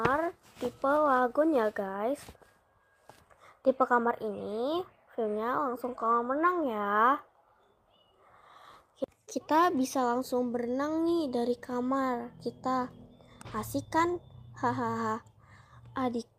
kamar tipe lagun ya guys. Tipe kamar ini filmnya langsung ke menang ya kita bisa langsung berenang nih dari kamar kita asik kan hahaha adikku